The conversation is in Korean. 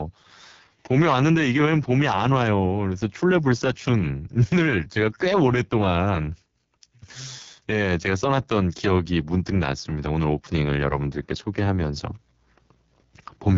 봄이 왔는데 이게 웬 봄이 안 와요. 그래서 출래불사춘을 제가 꽤 오랫동안 예 제가 써놨던 기억이 문득 났습니다. 오늘 오프닝을 여러분들께 소개하면서 봄이